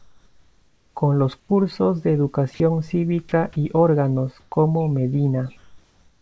Con los cursos de Educación cívica y órganos como Medina.